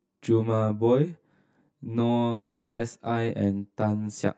Jumabhoy Noor S I and Tan Siak